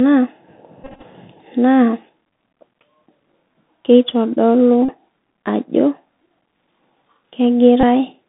naa keitodolu ajo kegirai